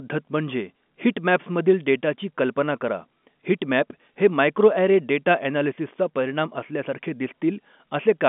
पद्धत म्हणजे हिटमॅप्समधील डेटाची कल्पना करा हिटमॅप हे मायक्रोॲरे डेटा ॲनालिसिसचा परिणाम असल्यासारखे दिसतील असे